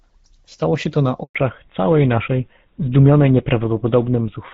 "Stało się to na oczach całej naszej, zdumionej nieprawdopodobnem